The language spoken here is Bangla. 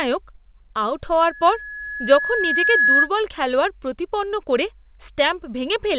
আউট হওয়ার পর যখন নিজেকে দুর্বল খেলোয়াড় প্রতিপন্ন করে স্টাম্প ভেঙে